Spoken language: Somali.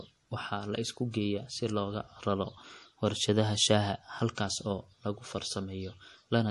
waxaa la isku geeyaa si loogu raro warshadaha shaaha halkaas oo lagu farsameeyo lana